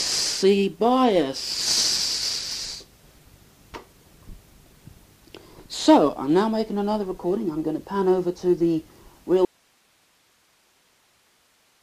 DC bias. So, I'm now making another recording. I'm going to pan over to the reel-to-reel